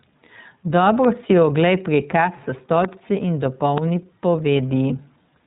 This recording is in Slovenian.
Dobro si oglej prikaz s stolpci in dopolni povedi.